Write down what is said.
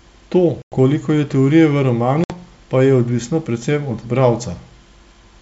To, koliko je teorije v romanu, pa je odvisno predvsem od bralca.